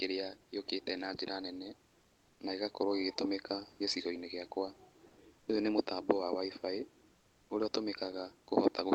kĩrĩa gĩũkĩte na njĩra nene, na gĩgakorwo gĩgĩtũmĩka gĩcigo-inĩ gĩakwa. Ũyũ nĩ mũtambo wa WIFI, ũrĩa ũtũmĩkaga kũhota